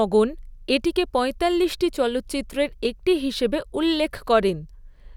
মগন এটিকে পঁয়তাল্লিশটি চলচ্চিত্রের একটি হিসেবে উল্লেখ করেন,